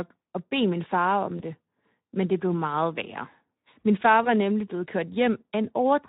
at bede min far om det, men det blev meget værre. Min far var nemlig blevet kørt hjem af en overdrevet